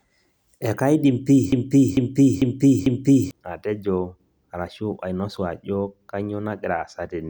Ekaidim pi atejo arashu ainosu ajo kanyioo nagira aasa tene.